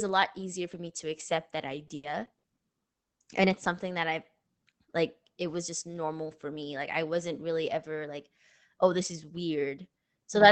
a lot easier for me to accept that idea. And it's something that I like it was just normal for me. Like I wasn't really ever like, oh, this is weird. So mm-hmm.